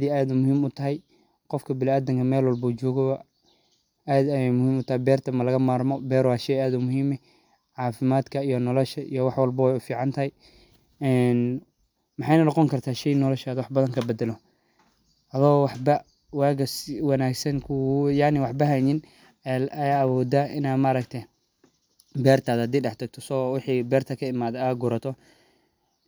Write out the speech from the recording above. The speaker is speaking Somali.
iyo adh ayay muxiim utaxay godki biniadamka melwapba uu jogawaa adh ayay muxiim utaxayberta lagamamarmo wa shey adh umuxiimeh, cafimdhka iyo noloshaa iyo waxwalba way uficantaxay, een maxayna nogon karta shey noloshadha wax badan kabadalo, adho waxbo wagaas xaynin yaani waxbo haynin a awodha ina mataktee bertadha xadhi daxtakto wixi berta kimadhe adh quratoo,